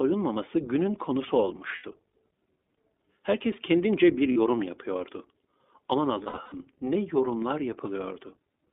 soyunmaması günün konusu olmuştu. Herkes kendince bir yorum yapıyordu. Aman Allah'ım ne yorumlar yapılıyordu.